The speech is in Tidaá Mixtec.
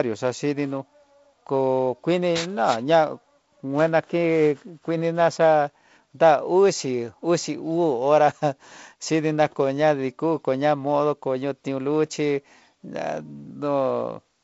xa xhininó ko kuini ná ña nguena ki nguini naxa nda uxi uxi uu hora jajaja xnako xhidi na ko ña'a ñadii ku ña modo kuxhi ihá no'ó,